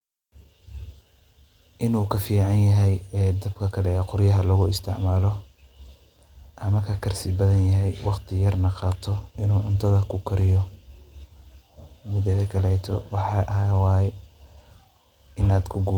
In uu kaficanyahay dabka kale oo qoryaha lugu istacmaalo, ama ka karsi badanyahay wakhti yerna qaato in uu cuntada ku kariyo. Mideedi kaleeto waxaa waay inaad kugubanin